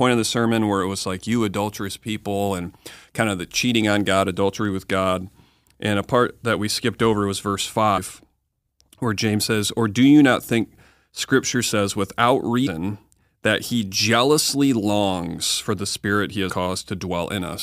point of the sermon where it was like you adulterous people and kind of the cheating on God, adultery with God. And a part that we skipped over was verse five, where James says, "Or do you not think Scripture says, without reason, that he jealously longs for the spirit he has caused to dwell in us.